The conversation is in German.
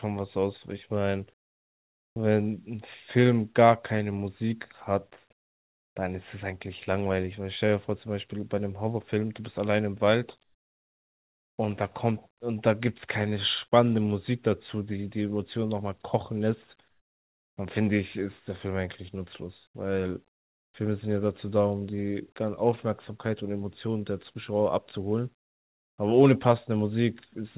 schon was aus. Ich meine. Wenn ein Film gar keine Musik hat, dann ist es eigentlich langweilig. Weil stell dir vor, zum Beispiel bei einem Horrorfilm, du bist allein im Wald und da kommt und da gibt's keine spannende Musik dazu, die die Emotionen nochmal kochen lässt, dann finde ich, ist der Film eigentlich nutzlos. Weil Filme sind ja dazu da, um die ganze Aufmerksamkeit und Emotionen der Zuschauer abzuholen. Aber ohne passende Musik ist